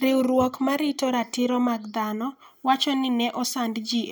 riwruok ma rito ratiro mag dhano wacho ni ne osand ji